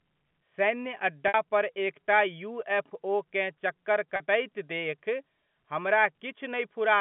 सैन्य अड्डा पर एकटा यू.एफ.ओ.केँ चक्कर कटैत देखि हमरा किछु नहि फुरा